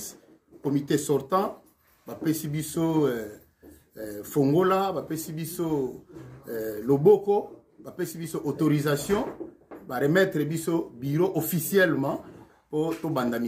comité sortant bapesi biso eh, eh, fongola bapesi biso eh, loboko bapesi biso autorisation remettre biso bureau officiellement pour to banda